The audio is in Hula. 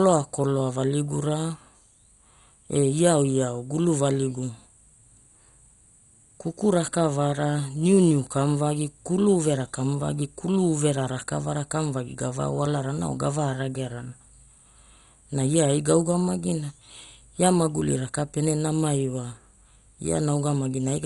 Koloakoloa valigura e Iaoiao guluvaligu, kuku rakavara, niuniu kamuvagi, kulu uvera kamuvagi, kulu uvera rakavara kamuvagi gavawalarana o gavaragerana. Na ia ai gaugamagina, ia maguli raka pene nama iwa iana ugamagina ai